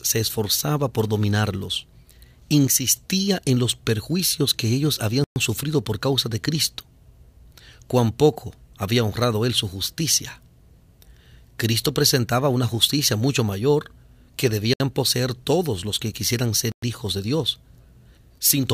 se esforzaba por dominarlos, insistía en los perjuicios que ellos habían sufrido por causa de Cristo. Cuán poco había honrado él su justicia. Cristo presentaba una justicia mucho mayor que debían poseer todos los que quisieran ser hijos de Dios. Sin